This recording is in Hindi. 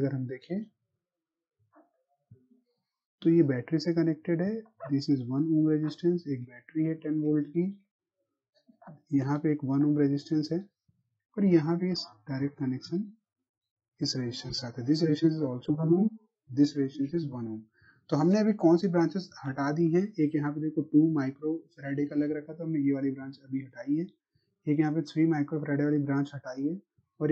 अगर हम देखें तो ये बैटरी से कनेक्टेड है this is one ohm resistance एक बैटरी है टेन वोल्ट की यहाँ पे एक वन ओम रेजिस्टेंस है और यहाँ पे डायरेक्ट कनेक्शन इस रेजिस्टेंस के साथ है this resistance is also one ohm this resistance is one ohm तो हमने अभी कौन सी ब्रांचेस हटा दी हैं एक यहाँ पे देखो टू माइक्रो फ्राइडे का लग रखा था हमने ये वाली ब्रांच अभी हटाई है एक यहाँ पे थ्री माइक्रो फ्राइडे वाली ब्रांच हटाई है और